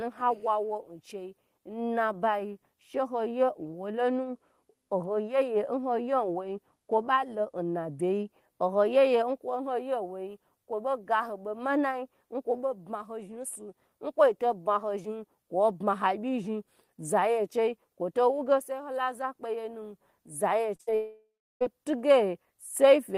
ha bwa wo ncheyi nmbayi she hoye nwoyi lonu nho yeye nhoye nwoye kwo balo na bye yi oho ye ye ko ho ye nwoye kwobo ga ho bomanayi kwo bo bmaho zhi nsu nkwoi to bma ho zhi kwo bma ha byi zhi zayi chei kwo to wu ge sai holo za kpeyenu zaye chei tuge sai fe